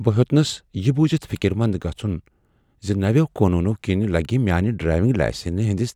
بہٕ ہیوتنَس یہٕ بوٗزِتھ پتہٕ فِكِر مند گژُھن رُكٲوِتھ زِ نویو قونوٗنو كِنہِ لٕگہِ میٲنہِ ڈرایوِنگ لاسنہِ ہندِس